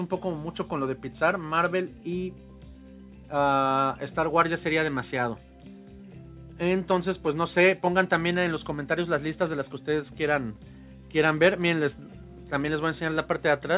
un poco mucho con lo de Pixar, Marvel y ah, Star Wars ya sería demasiado. Entonces, pues no sé, pongan también en los comentarios las listas de las que ustedes quieran, quieran ver. Miren, les, también les voy a enseñar la parte de atrás.